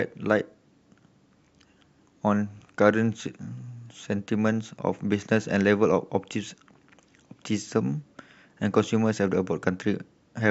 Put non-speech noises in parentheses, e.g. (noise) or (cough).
light on current (unintelligible) sentiments of business and level of (unintelligible) and consumers have about the country have